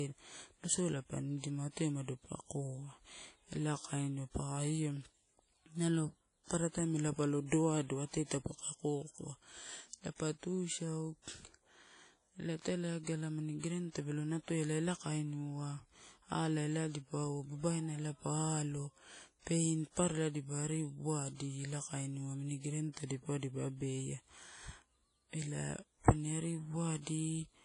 losola pa needimua ate umada pa koa ela kainiuwa paka io. Nalo papara taim ela palo elowadowa ate taupaka kokoa, ela pa tuisau eela italai aga amani grand tapelo natoia ela, ela kainiuwa la ela dipauwa babaina ela pa alo paint papara ela pa ariwawadi ela kainiuwa amini rand tadipauwa elipa abeie ela pani ariwawadi.